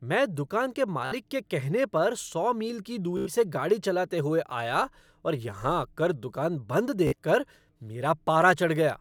मैं दुकान के मालिक के कहने पर सौ मील की दूरी से गाड़ी चलाते हुए आया और यहां आकर दुकान बंद देख कर मेरा पारा चढ़ गया।